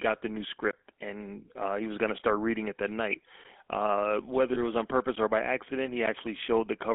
got the new script and uh, he was going to start reading it that night. Uh, whether it was on purpose or by accident, he actually showed the cover